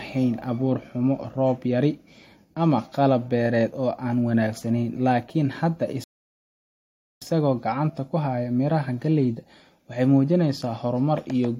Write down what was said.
lahayn, abuur xumo, roob yari, ama qalab beereed oo aan wanaagsanayn. Laakiin hadda, isagoo gacanta ku haya miraha galleyda, waxay muujinaysaa horumar iyo